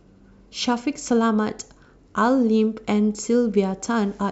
Shaffiq Selamat Al Lim and Sylvia Tan Are